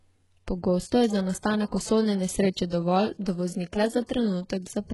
Pogosto je za nastanek usodne nesreče dovolj, da voznik le za trenutek zapre